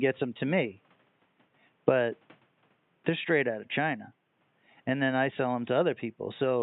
gets them to me, but they're straight out of China, and then I sell them to other people. So